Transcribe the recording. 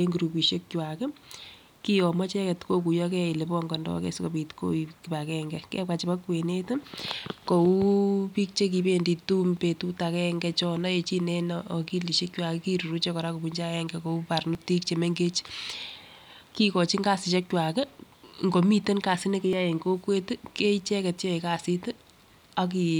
en kurupishek kwa kii kiyomo ichek kokuyogee ole ponkondogee sikopit koib kipagenge. Kebwa chebo kwenet tii kou bik chekipendii tum betut agenge cho oyechin en okilishek kwa kiruruche Koraa kibunchi agenge kou barnotik chemengech. Kikochin kasishek kwak kikimiten kasi nekeyoe en kokwet tii ko icheket cheyoe kasit tii ak